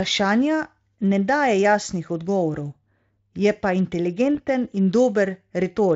vprašanja ne daje jasnih odgovorov, je pa inteligenten in dober retorik.